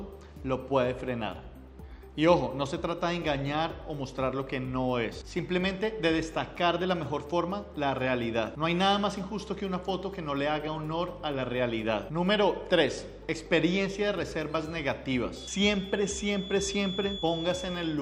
lo puede frenar. Y ojo, no se trata de engañar o mostrar lo que no es, simplemente de destacar de la mejor forma la realidad. No hay nada más injusto que una foto que no le haga honor a la realidad. Número 3. Experiencia de reservas negativas. Siempre, siempre, siempre póngase en el